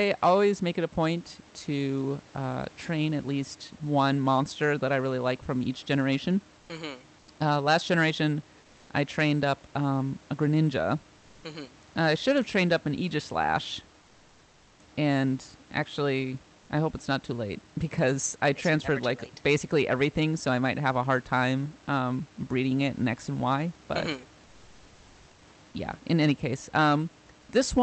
always make it a point to uh, train at least one monster that I really like from each generation. Mm-hmm. Uh, last generation, I trained up um, a Greninja. Mm-hmm. Uh, I should have trained up an Aegislash. And actually, I hope it's not too late because I it's transferred like late. basically everything, so I might have a hard time um, breeding it in X and Y. But mm-hmm. yeah, in any case, um, this